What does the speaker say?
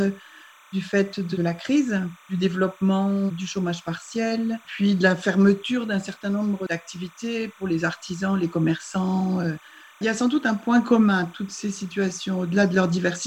du fait de la crise, du développement du chômage partiel, puis de la fermeture d'un certain nombre d'activités pour les artisans, les commerçants. Euh. Il y a sans doute un point commun, à toutes ces situations, au-delà de leur diversité,